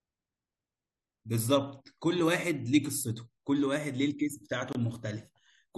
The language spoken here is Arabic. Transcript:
بالظبط كل واحد ليه قصته كل واحد ليه الكيس بتاعته المختلفه